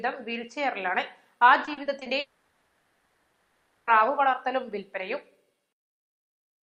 വീൽചെയറിലാണ് ആ ജീവിതത്തിന്റെ പ്രാവ് വളർത്തലും വിൽപ്പനയും